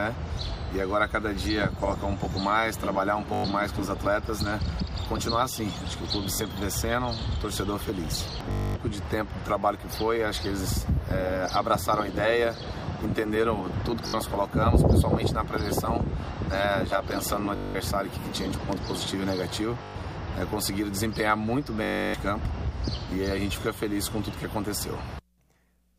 né? E agora a cada dia colocar um pouco mais, trabalhar um pouco mais com os atletas, né? Continuar assim, acho que o clube sempre descendo, o torcedor feliz. Um pouco de tempo de trabalho que foi, acho que eles é, abraçaram a ideia, entenderam tudo que nós colocamos, principalmente na preleção, né? já pensando no adversário que tinha de ponto positivo e negativo. É, conseguiram desempenhar muito bem de campo e a gente fica feliz com tudo que aconteceu.